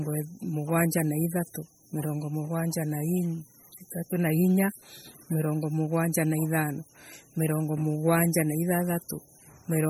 mugwanja na ithatu. mirongo mugwanja na inya. mirongo mugwanja na ithano. mirongo mugwanja na ithathatu.